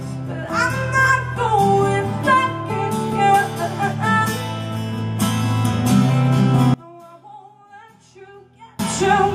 but I'm not going back again. No, I won't let you get to